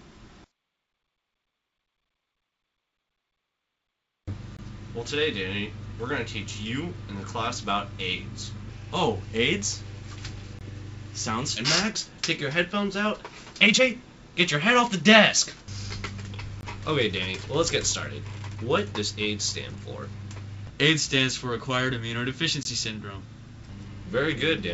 Well, today, Danny, we're going to teach you and the class about AIDS. Oh, AIDS? Sounds And Max, take your headphones out. AJ, get your head off the desk! Okay, Danny, well, let's get started. What does AIDS stand for? AIDS stands for Acquired Immunodeficiency Syndrome. Very good,